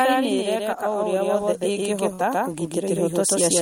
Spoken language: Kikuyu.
thirikari nĩ ĩreeka o ũrĩa wothe ĩngĩhota kũgitĩra ihoto cia